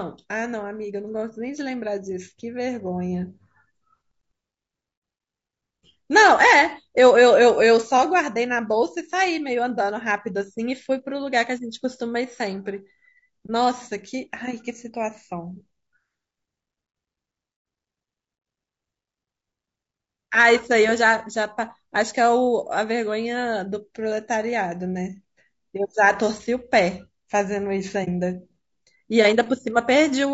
Ah, não, amiga, eu não gosto nem de lembrar disso. Que vergonha. Não, é. Eu, eu, eu, eu só guardei na bolsa e saí meio andando rápido assim e fui pro lugar que a gente costuma ir sempre. Nossa, que. Ai, que situação. Ah, isso aí eu já, já. pa- Acho que é o, a vergonha do proletariado, né? Eu já torci o pé fazendo isso ainda. E ainda por cima perdi o